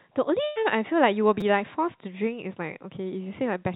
the only time I feel like you will be like force to drink is like okay if you say like